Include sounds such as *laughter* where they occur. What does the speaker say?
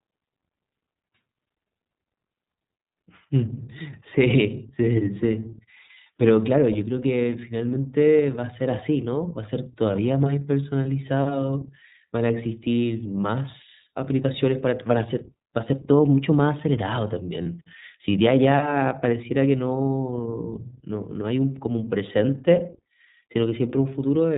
*laughs* Sí, sí, sí. Pero claro, yo creo que finalmente va a ser así, ¿no? Va a ser todavía más personalizado, van a existir más aplicaciones para, van a ser, va a ser todo mucho más acelerado también. Si ya ya pareciera que no, no, no hay un, como un presente, sino que siempre un futuro,